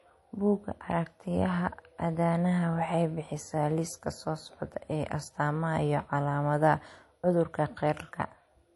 Bugga Aaragtiyaha aadanaha waxay bixisaa liiska soo socda ee astamaha iyo calaamadaha cudurka Kyrlka.